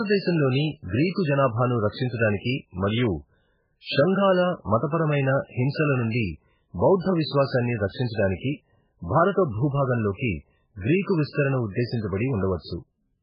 భారతదేశంలోని గ్రీకు జనాభాను రక్షించడానికి మరియు షుంగాల మతపరమైన హింసల నుండి బౌద్ధ విశ్వాసాన్ని రక్షించడానికి భారత భూభాగంలోకి గ్రీకు విస్తరణ ఉద్దేశించబడి ఉండవచ్చు.